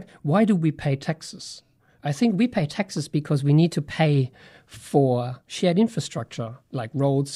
Why do we pay taxes? I think we pay taxes because we need to pay for shared infrastructure like roads